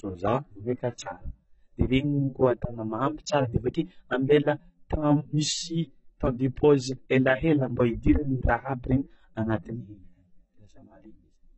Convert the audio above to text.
sôza vao maika tsara, de regny koa ataonao mahampy tsara de ambela misy temps de pause helahela mba hidiran'ny raha aby hena akagny de lasa malemy izy.